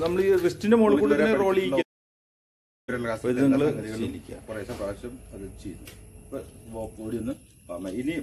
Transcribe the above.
നമ്മൾ ഈ റിസ്റ്റിന്റെ മുകളിൽ കൂടി തന്നെ റോൾ ചെയ്യിക്കലാണ് നിങ്ങൾ പ്രാവശ്യം അത് ചെയ്തു ഒന്ന് ഇനി